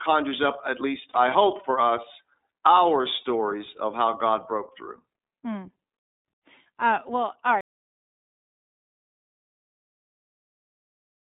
conjures up, at least I hope for us, our stories of how God broke through. Hmm. Uh, well, all right.